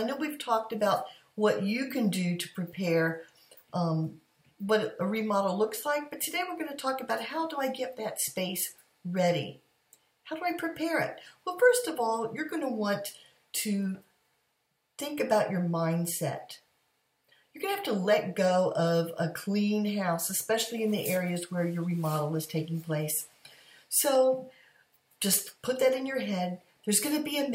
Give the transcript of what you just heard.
I know we've talked about what you can do to prepare um, what a remodel looks like, but today we're going to talk about how do I get that space ready? How do I prepare it? Well, first of all, you're going to want to think about your mindset. You're going to have to let go of a clean house, especially in the areas where your remodel is taking place. So just put that in your head. There's going to be a